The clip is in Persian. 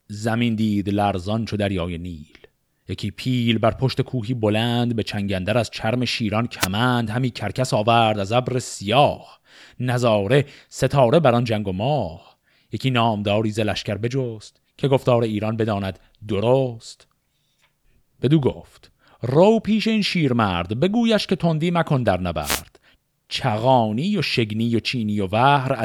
زمین دید لرزان چو دریای نیل یکی پیل بر پشت کوهی بلند به چنگندر از چرم شیران کمند همی کرکس آورد از ابر سیاه نظاره ستاره بر آن جنگ و ماه یکی نامداری زلشکر لشکر بجست که گفتار ایران بداند درست بدو گفت رو پیش این شیرمرد بگویش که تندی مکن در نبرد چغانی و شگنی و چینی و وهر از